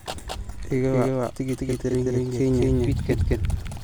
iga wac tigidhka tareenka Kenya fiidkan